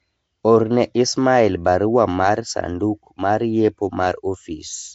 orne Ismael barua mar sanduk mar yepo mar ofis